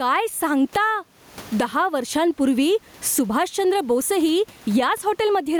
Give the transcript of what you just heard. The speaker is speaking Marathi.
काय सांगता! दहा वर्षांपूर्वी सुभाषचंद्र बोसही याच हॉटेलमध्ये